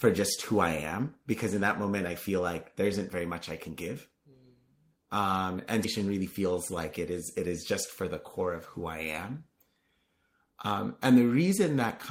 for just who I am because in that moment I feel like there isn't very much I can give. Um, and really feels like it is it is just for the core of who I am. Um, and the reason that